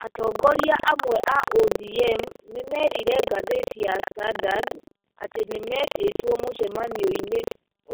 Atongoria amwe a ODM nĩ merire ngathĩti ya Standard atĩ nĩ metĩtwo mũcemanio-inĩ